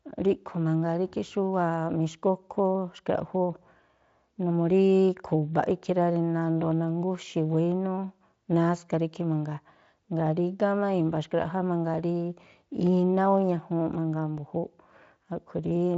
ríꞌkhui̱ mangaa rí ikhí, xú wáa̱ mixkókhú xkra̱ꞌjóó numuu rí khu̱ba̱ꞌ ikhí rá, nandoo nangúxi̱ wénú náska rí ikhí mangaa. Jngáa̱ rígá má i̱mba̱ xkra̱ꞌjá mangaa rí iná ú ñajuunꞌ mangaa mbu̱júúꞌ, a̱ꞌkhui̱ rí